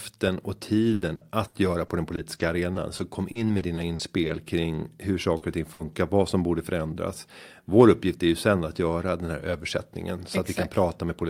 och tiden att göra på den politiska arenan. Så kom in med dina inspel kring hur saker och ting funkar, vad som borde förändras. Vår uppgift är ju sen att göra den här översättningen så Exakt. att vi kan prata med